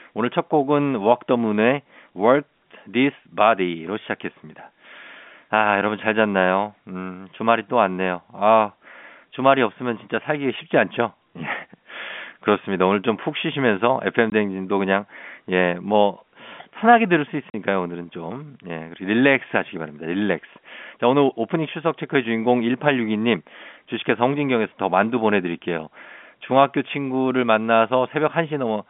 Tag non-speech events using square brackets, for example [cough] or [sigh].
오늘 첫 곡은 Walk the Moon의 Work This Body로 시작했습니다. 아 여러분 잘 잤나요? 음 주말이 또 왔네요. 아 주말이 없으면 진짜 살기 쉽지 않죠? [laughs] 예. 그렇습니다. 오늘 좀 푹 쉬시면서 FM 댕진도 그냥 예뭐 편하게 들을 수 있으니까요. 오늘은 좀. 예, 그리고 릴렉스 하시기 바랍니다. 릴렉스. 자, 오늘 오프닝 추석 체크의 주인공 1862님. 주식회사 홍진경에서 더 만두 보내드릴게요. 중학교 친구를 만나서 새벽 1시 넘어